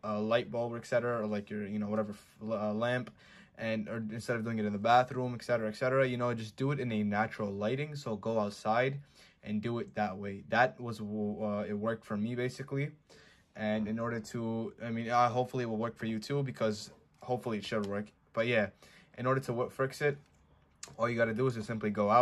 a light bulb etc or like your you know whatever uh, lamp and or instead of doing it in the bathroom etc etc you know just do it in a natural lighting so go outside and do it that way. That was uh, it worked for me basically and in order to I mean uh, hopefully it will work for you too because hopefully it should work but yeah in order to what fix it, all you got to do is just simply go